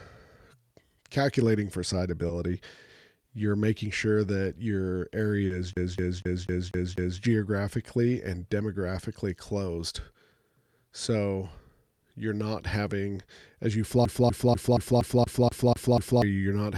calculating for sightability, you're making sure that your area is geographically and demographically closed. So you're not having, as you fly you're not